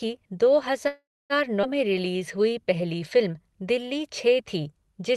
की दो हज़ार नौ में रिलीज़ हुई पहली फ़िल्म दिल्ली छः थी